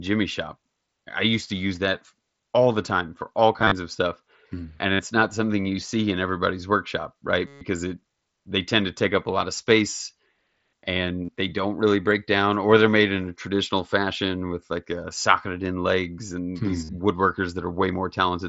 Jimmy shop. I used to use that all the time for all kinds of stuff. Mm. And it's not something you see in everybody's workshop, right? Because it they tend to take up a lot of space and they don't really break down or they're made in a traditional fashion with like a uh, socketed in legs and these hmm. woodworkers that are way more talented